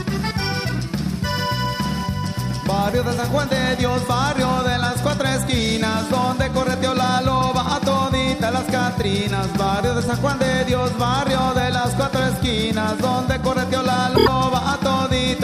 Barrio de San Juan de Dios, barrio de las cuatro esquinas Donde correteó la loba a todita las catrinas Barrio de San Juan de Dios, barrio de las cuatro esquinas Donde correteó la loba a todita